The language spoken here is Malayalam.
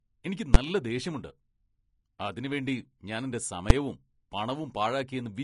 എനിക്ക് നല്ല ദേഷ്യമുണ്ട്. അതിനു വേണ്ടി ഞാൻ എന്റെ സമയവും പണവും പാഴാക്കിയെന്ന്